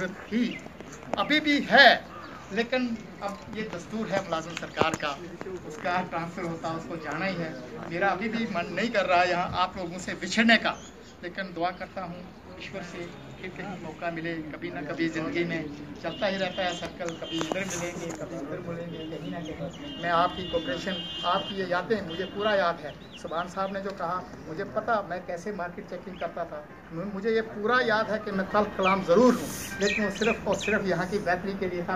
थी अभी भी है लेकिन अब ये दस्तूर है मुलाजम सरकार का उसका ट्रांसफ़र होता है उसको जाना ही है मेरा अभी भी मन नहीं कर रहा है यहाँ आप लोगों से बिछड़ने का लेकिन दुआ करता हूँ ईश्वर से फिर कहीं मौका मिले कभी ना कभी ज़िंदगी में चलता ही रहता है सर्कल कभी इधर मिलेंगे कभी उधर मिलेंगे कहीं ना कहीं मैं आपकी कोऑपरेशन आपकी ये यादें मुझे पूरा याद है सुबहान साहब ने जो कहा मुझे पता मैं कैसे मार्केट चेकिंग करता था मुझे ये पूरा याद है कि मैं कल कलाम ज़रूर हूँ लेकिन सिर्फ और सिर्फ यहाँ की बेहतरी के लिए था